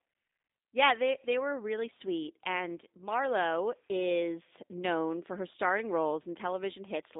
Yeah, they, they were really sweet. And Marlo is known for her starring roles in television hits